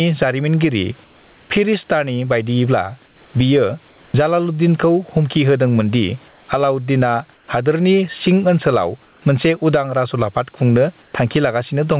जारिमिनगिरि फिरिशतानि बायदियैब्ला, बियो जलालुद्दीनखौ हुमखिहोदोंमोनदि अलाउद्दीना हादोरनि सिंओनसोलाव मोनसे उदां राजउलाफाद खुंनो थांखिलागासिनो